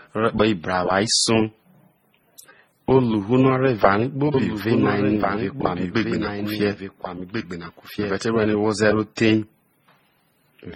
oro ekpao ibwaha isobi oluho no̠ o̠ro̠ eva rai kpobro ve nai no whe ve̠ ko ame gbegbe na kufie wheve te wurie wozairo the